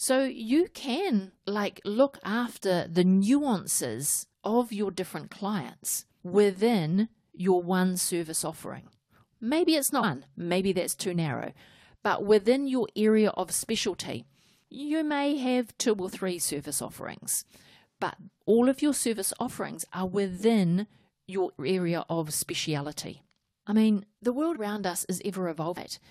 So you can like look after the nuances of your different clients within your one service offering. Maybe it's not one, maybe that's too narrow, but within your area of specialty, you may have two or three service offerings. But all of your service offerings are within your area of speciality. I mean, the world around us is ever evolving, right?